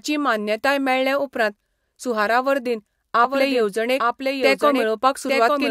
मान्यताय मेळ्ळेउपरांत सुहरावर्दीन आपले येवजणेक तेंको मेळोवपाक सुरवात केली.